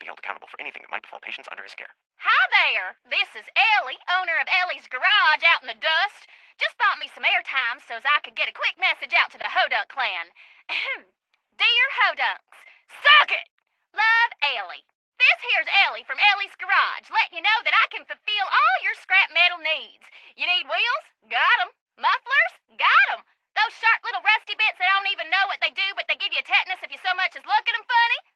be held accountable for anything that might befall patients under his care. Hi there! This is Ellie, owner of Ellie's Garage out in the dust. Just bought me some airtime so's I could get a quick message out to the Hodunk clan. Dear Hodunks, suck it! Love, Ellie. This here's Ellie from Ellie's Garage, letting you know that I can fulfill all your scrap metal needs. You need wheels? Got 'em. Mufflers? Got 'em. Those sharp little rusty bits that don't even know what they do, but they give you tetanus if you so much as look at them funny?